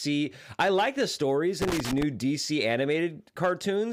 I like the stories in these new DC animated cartoons,